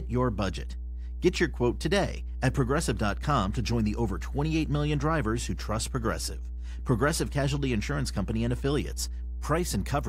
your budget. Get your quote today at progressive.com to join the over 28 million drivers who trust Progressive. Progressive Casualty Insurance Company and Affiliates. Price and coverage